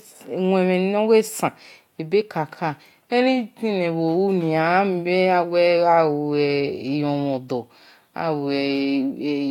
owin-mhen esan anything nebho lu-nia awe ilon-mhon-doh iwo-limhin